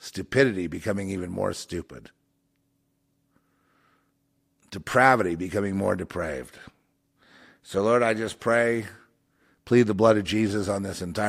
Stupidity becoming even more stupid. Depravity becoming more depraved. So, Lord, I just pray, plead the blood of Jesus on this entire